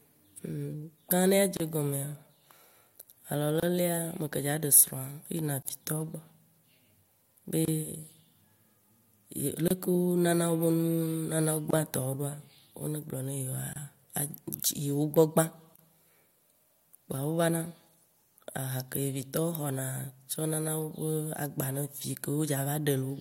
Ke ŋuan ne dza dze egɔmea, alɔ lelea, meke dza ɖe srɔ̃a eyina vitɔwo gbɔ be ye- leke wonana wobe nunana gbãtɔwo ɖoa wone gblɔ ne yewo adzi yewo gbɔ gbã, kpoa wovana. Aha ke ye vitɔwo xɔna tsɔ nana woƒe agbã ne vi ke wo dzava ɖe le